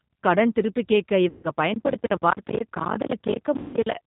கடன் திருப்பி கேட்க பயன்படுத்துற வார்த்தைய காதுல கேட்க முடியல.